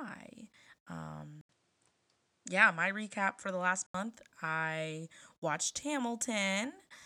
Um, yeah, my recap for the last month I watched Hamilton.